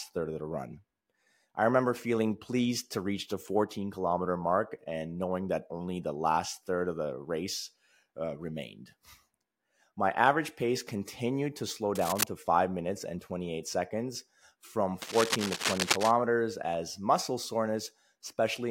third of the run. I remember feeling pleased to reach the 14 kilometer mark and knowing that only the last third of the race uh, remained. My average pace continued to slow down to 5 minutes and 28 seconds from 14 to 20 kilometers as muscle soreness, especially